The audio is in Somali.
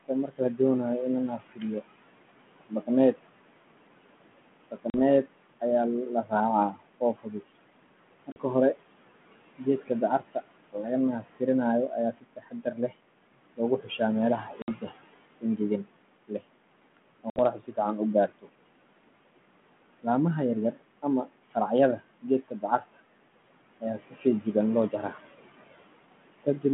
marka la doonayo in la nasiriyo, hab dhaqameed dhaqameed ayaa la raacaa oo fudud. Marka hore, geedka dacarta laga nasirinayo ayaa si taxadar leh loogu xushaa meelaha ciidda engegan leh oo qorraxdu si fiican u gaarto. Laamaha yar yar ama faracyada geedka dacarta ayaa si feejigan loo jaraa, kadibna